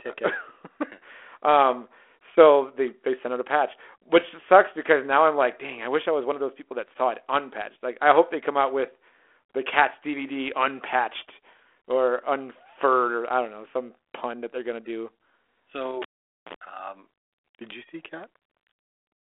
ticket. um, so they they sent out a patch, which sucks because now I'm like, dang, I wish I was one of those people that saw it unpatched. Like I hope they come out with the Cats DVD unpatched or unfurred or I don't know some pun that they're gonna do. So, um, did you see Cats?